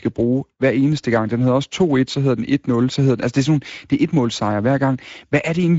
skal bruge hver eneste gang. Den hedder også 2-1, så hedder den 1-0, så hedder den, altså det er sådan det er et målsejr hver gang. Hvad er det egentlig,